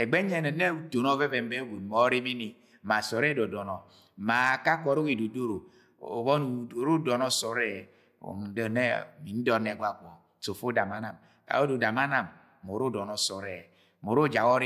egbẹghe yẹ nyẹnẹ uton ọvẹvẹn bẹ gwud ma ọrimini ma sọọd edọdọnọ ma akake ọrọk edodoro, ubọni uru udọnọ sọọd ẹ, ndoro nnẹ mi nda ọnegwa gwọ sẹ ufu uda ma nam. Ga yie odo uda ma nam mu uru udọnọ sọọd mu uru ujak